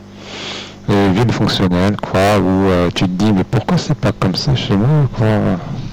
Des villes fonctionnelles, quoi, où euh, tu te dis, mais pourquoi c'est pas comme ça chez moi, quoi?